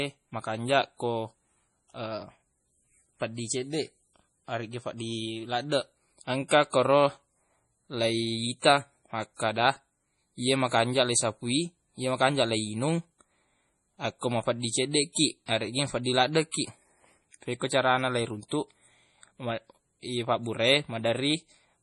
makanjaq ko feddi ceddeq areggi feddi laddeq engka koro leiita makkada ye makanjaq leisafui ye makanjaq leiyinung akko mafeddi ceddeq kiq yareggi mafeddi laddeq kiq fekko carana leiruntuq ma- ye fabbura e maderri